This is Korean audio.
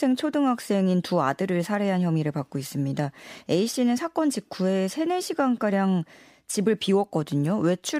초등학생인 두 아들을 살해한 혐의를 받고 있습니다. A 씨는 사건 직후에 3, 4시간가량 집을 비웠거든요. 외출을